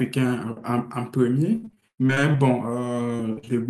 africains en, en premier. Mais bon, euh, je